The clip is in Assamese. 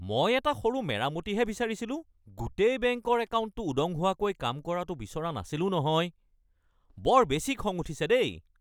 মই এটা সৰু মেৰামতিহে বিচাৰিছিলোঁ, গোটেই বেংকৰ একাউণ্টটো উদং হোৱাকৈ কাম কৰাটো বিচৰা নাছিলো নহয়! বৰ বেছি খং উঠিছে দেই।